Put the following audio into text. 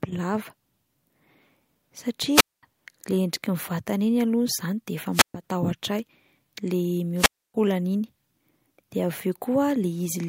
bibilava, satria le endriky ny vatany iny aloha izany de efa mampatahotra ahy, le miolankolana iny, de avy eo koa le izy